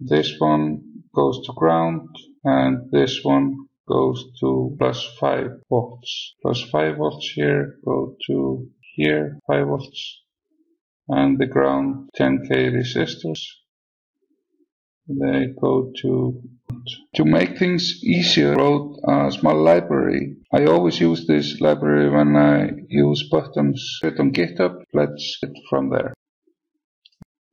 This one goes to ground and this one goes to plus 5 volts. Plus 5 volts here, go to here 5 volts and the ground 10k resistors. They go to ground. To make things easier, wrote a small library. I always use this library when I use buttons it on GitHub. Let's it from there